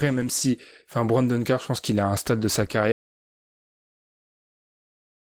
même si, enfin, Brandon Carr, je pense qu'il a un stade de sa carrière